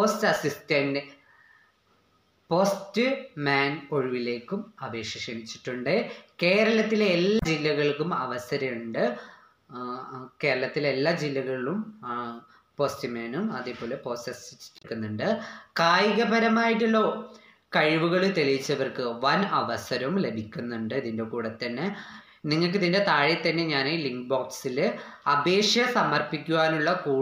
post assistant postman ഒഴിവിലേക്കും അപേക്ഷ ക്ഷണിച്ചിട്ടുണ്ട് കേരളത്തിലെ എല്ലാ ജില്ലകൾക്കും അവസരമുണ്ട് കേരളത്തിലെ എല്ലാ ജില്ലകളിലും പോസ്റ്റ്മാനും അതേപോലെ പോസ്റ്റ് അസിസ്റ്റന്റിനും എടുക്കുന്നുണ്ട് കായികപരമായിട്ടുള്ള കഴിവുകൾ തെളിയിച്ചവർക്ക് വൻ അവസരവും ലഭിക്കുന്നുണ്ട് ഇതിൻ്റെ കൂടെ തന്നെ നിങ്ങൾക്ക് ഇതിൻ്റെ താഴെ തന്നെ ഞാൻ ഈ ലിങ്ക് ബോക്സിൽ അപേക്ഷ സമർപ്പിക്കുവാനുള്ള